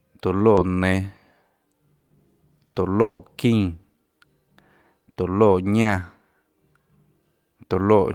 tóå loè nenå, tóå çínã, tóå loè ñánã, tóå loè